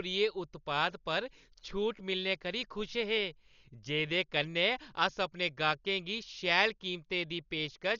उत्पाद पर छूट मिलने करी खुश हे, जेह्दे कन्नै अस अपने गाह्कें गी शैल कीमतें दी पेशकश